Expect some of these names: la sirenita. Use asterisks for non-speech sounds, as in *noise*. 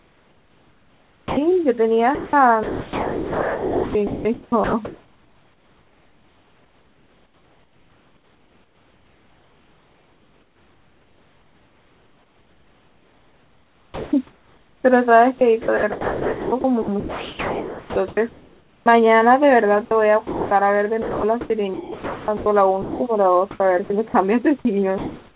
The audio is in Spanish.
Sí, yo tenía hasta, no sé, rompecabezas de la sirenita y *laughs* todo. Pero sabes qué hizo, de verdad, ya tengo como mucho sueño. Entonces, mañana de verdad te voy a colocar a ver de nuevo la sirenita, tanto la uno como la 2, para ver si me *laughs* cambias de opinión.